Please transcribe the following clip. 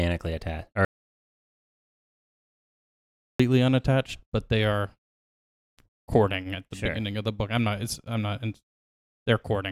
attached or completely unattached, but they are courting at the sure. beginning of the book. I'm not. It's, I'm not. In, they're courting.